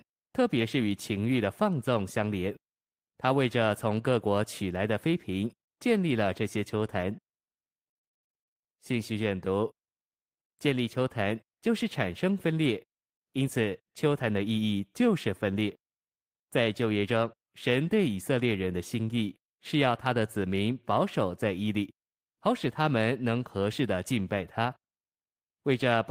特别是与情欲的放纵相连。他为着从各国取来的妃嫔，建立了这些秋坛。信息选读：建立秋坛就是产生分裂，因此秋坛的意义就是分裂。在旧约中，神对以色列人的心意是要他的子民保守在伊犁，好使他们能合适的敬拜他。为着